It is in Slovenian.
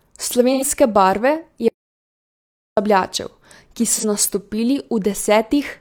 Slovenske barve je sabljačev, ki so nastopili v desetih